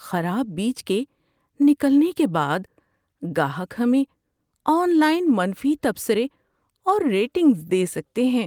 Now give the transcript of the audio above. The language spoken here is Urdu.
خراب بیچ کے نکلنے کے بعد گاہک ہمیں آن لائن منفی تبصرے اور ریٹنگز دے سکتے ہیں۔